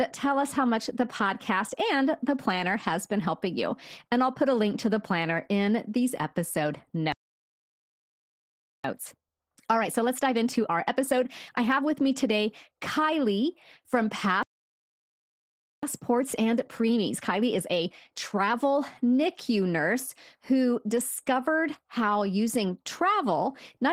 tell us how much the podcast and the planner has been helping you. And I'll put a link to the planner in these episode notes. All right, so let's dive into our episode. I have with me today Kylee from Passports and Preemies. Kylee is a travel NICU nurse who discovered how using travel, not